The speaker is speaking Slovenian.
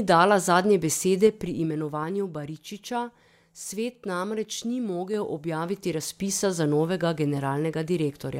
dala zadnje besede pri imenovanju Baričiča, svet namreč ni mogel objaviti razpisa za novega generalnega direktorja.